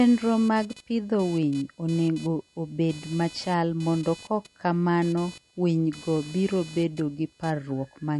Chenro mag pidho winy onego obed machal mondo kok kamano winygo biro bedo gi parruok